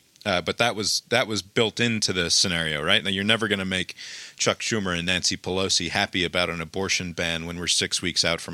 Uh, but that was that was built into the scenario, right? Now you're never going to make Chuck Schumer and Nancy Pelosi happy about an abortion ban when we're six weeks out from